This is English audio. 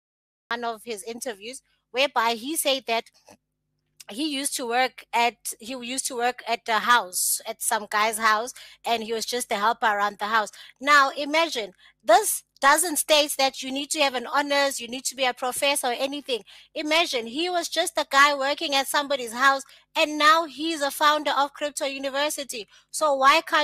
one of his interviews, whereby he said that he used to work at he used to work at the house at some guy's house and he was just a helper around the house now imagine this doesn't state that you need to have an honors you need to be a professor or anything imagine he was just a guy working at somebody's house and now he's a founder of crypto university so why can't